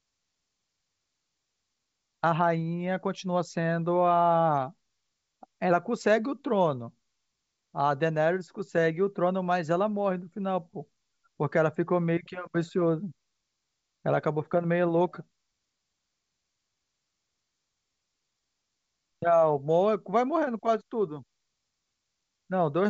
A rainha continua sendo a. Ela consegue o trono. A Daenerys consegue o trono, mas ela morre no final, pô. Porque ela ficou meio que ambiciosa. Ela acabou ficando meio louca. Não, morre, vai morrendo quase tudo. Não, dois